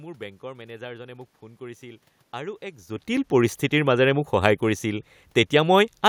মোৰ বেংকৰ মেনেজাৰজনে মোক ফোন কৰিছিল আৰু এক জটিল পৰিস্থিতিৰ মাজেৰে মোক সহায় কৰিছিল তেতিয়া মই